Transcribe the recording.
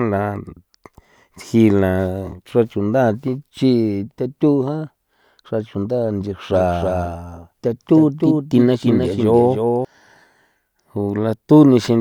la jii la xra chundaa thi chi thathuꞌan xra chunda nchixra tathoo thithe na jinche yoo ko latoo lixin